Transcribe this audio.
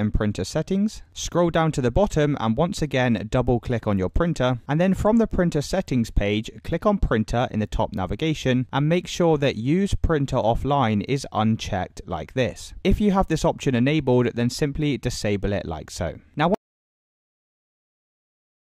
and printer settings, scroll down to the bottom and and once again double click on your printer and then from the printer settings page click on printer in the top navigation and make sure that use printer offline is unchecked like this. If you have this option enabled then simply disable it like so. Now once